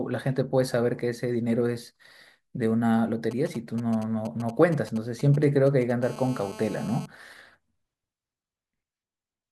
la gente puede saber que ese dinero es de una lotería si tú no, no, no cuentas. Entonces siempre creo que hay que andar con cautela, ¿no?